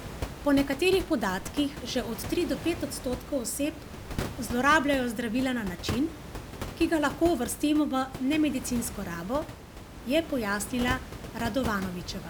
Po nekaterih podatkih že od tri do pet odstotkov oseb zlorabljajo zdravila na način, ki ga lahko uvrstimo v nemedicinsko rabo, je pojasnila Radovanovičeva.